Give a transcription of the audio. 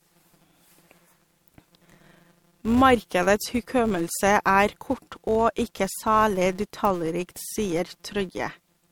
- Markedets hukommelse er kort og ikke særlig detaljrikt, sier Troye.